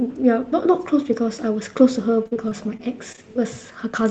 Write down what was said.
ya not not close because I was close to her because my ex was her cousin